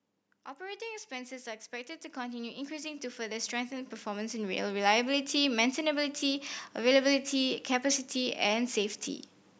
operating expenses are expected to continue increasing to further strengthen performance in rail reliability maintainability availability capacity and safety